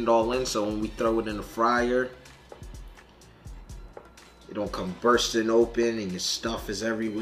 it all in so when we throw it in the fryer, it don't come bursting open and your stuff is everywhere.